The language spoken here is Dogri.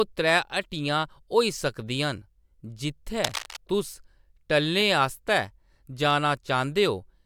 दो-त्रै हट्टियां होई सकदियां न, जित्थै तुस टल्लें आस्तै जाना चांह्‌‌‌दे ओ